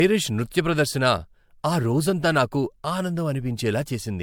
Irish నృత్య ప్రదర్శన ఆ రోజంతా నాకు ఆనందం అనిపించేలా చేసింది.